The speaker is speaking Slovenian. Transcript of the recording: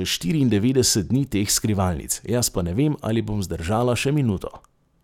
štiriindevetdeset dni teh skrivalnic, jaz pa ne vem, ali bom zdržala še minuto.